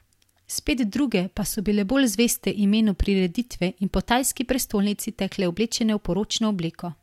Spet druge pa so bile bolj zveste imenu prireditve in po tajski prestolnici tekle oblečene v poročno obleko.